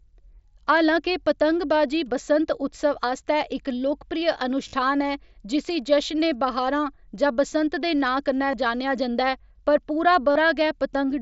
हालां के पतंगबाजी बसंत उत्सव आस्तै इक लोकप्रिय अनुश्ठान ऐ जिसी जशन ए बहारां जां बसंत दे नांऽ कन्नै जानेआ जंदा ऐ, पर पूरा ब'रा गै पतंग